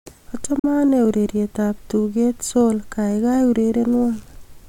achome anee ureryet ab tuget sol gaigai urerernwon